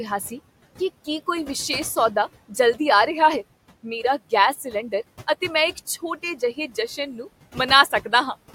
ਰਿਹਾ ਸੀ ਕੀ ਕੀ ਕੋਈ ਵਿਸ਼ੇਸ਼ ਸੌਦਾ ਜਲਦੀ ਆ ਰਿਹਾ ਹੈ। ਮੇਰਾ ਗੈਸ ਸਿਲੰਡਰ ਅਤੇ ਮੈਂ ਇੱਕ ਛੋਟੇ ਜਿਹੇ ਜਸ਼ਨ ਨੂੰ ਮਨਾ ਸਕਦਾ ਹਾਂ!